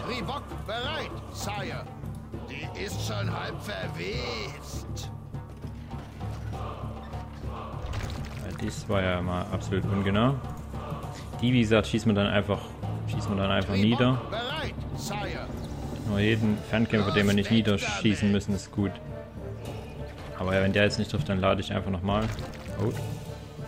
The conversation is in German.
Tribok bereit, Sire. Die ist schon halb verwest. Ja, dies war ja mal absolut ungenau. Die, wie gesagt, schießt man dann einfach, schießt man dann einfach Tribok nieder. Nur jeden Fernkämpfer, den wir nicht niederschießen müssen, ist gut. Aber wenn der jetzt nicht trifft, dann lade ich einfach nochmal. Oh.